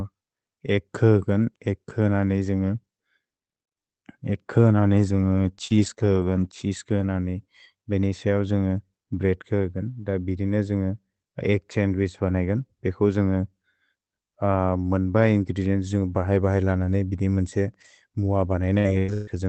Egg ख लनने द्जुन्ग, एग्ग् ख लनने द्जुन्ग छीसे ख लनने, छीसे ख लनने, बेने सय द्जुन्ग ब्रेअद् ख लनगन्। द बिदे ने द्जुन्ग एग्ग् सन्द्विछ् बनगन्, पेखो द्जुन्ग मन्बए इन्ग्रेदिएन्त्स् द्जुन्ग बहए बहए लनने, बिदे मेन् त्से मुअ बनने न हिर्जै ख द्जुन्ग